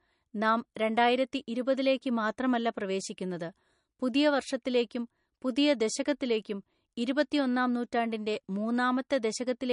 നാം രണ്ടായിരത്തിഇരുപതിലേക്ക് മാത്രമല്ല പ്രവേശിക്കുന്നത്, പുതിയ വർഷത്തിലേക്കും, പുതിയ ദശകത്തിേലക്കും, ഇരുപത്തിഒന്നാം നൂറ്റാണ്ടിൻ്റെ മൂന്നാമത്തെ